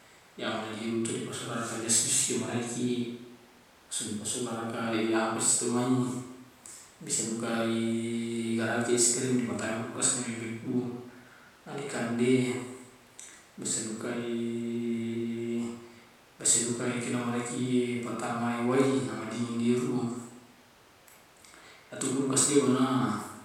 Yang nadiro to dipersonalken jastimaraiki. Ya apa sito mai. Bisa dukai garaki es krim dipatami kulkas na membeku, na dikande bisa dukai pasidukaui kila mareki patamai wai, namadingin diru. Iyatu kulkas di wana